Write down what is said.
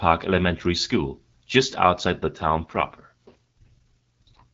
Park Elementary School, just outside the town proper.